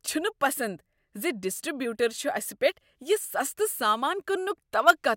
چھنہٕ پسند ز ڈسٹری بیوٹر چھ اسہ پیٹھ یہ سستہٕ سامان کٕننٕک توقع